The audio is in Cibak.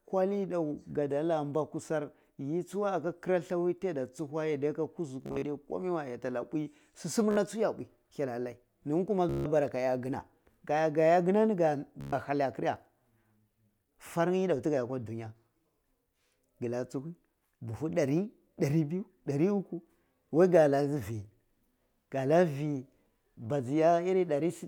kwali yidau kada la mba sikwar yi chu we aka kiranla wai yadda tsu we yadda mpuyi hyal ah lai si simiir na ju ya mpuyi hyel ah lai kuma kra aga iya gina aga iya gina ni ga hyali agir ya gar nye yidan akwa duniya kwilla chuwi buhe dari, dari biyu dari ukwu, wai ka la ji fi, ga la fi ka ja iya iri dari si’idta